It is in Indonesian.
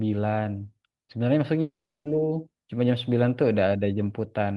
9. Sebenarnya maksudnya sepuluh Cuma jam 9 tuh udah ada jemputan.